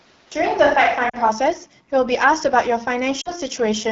during the fact find process you will be asked about your financial situation